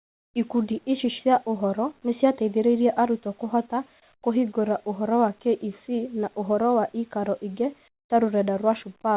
Ikundi ici cia ũhoro nĩ ciateithirie arutwo kũhota kũhingũra ũhoro wa KEC na ũhoro wa ĩikaro ingĩ ta rũrenda rwa Shupavu,